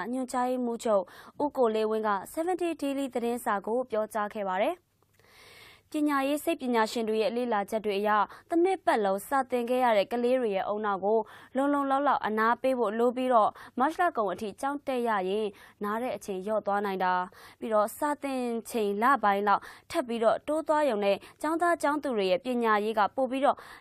ညွှန်ကြားရေးမှူးချုပ်ဦးကိုလေးဝင်းက70 daily သတင်းစာကိုပြောကြားခဲ့ပါတယ်။ပညာရေးစိတ်ပညာရှင်တွေရဲ့လေ့လာချက်တွေအရတစ်နှစ်ပတ်လုံးစတင်ခဲ့ရတဲ့ကလေးတွေရဲ့အုံနောက်ကိုလုံလုံလောက်လောက်အနာပေးဖို့လိုပြီးတော့မတ်လကုန်အထိကြောင်းတက်ရရင်နားတဲ့အချိန်ရော့သွားနိုင်တာ ပြီးတော့စတင်ချိန်လပိုင်းလောက်ထပ်ပြီးတော့တိုးသွားရုံနဲ့ကျောင်းသားကျောင်းသူတွေရဲ့ပညာရေးကပို့ပြီးတော့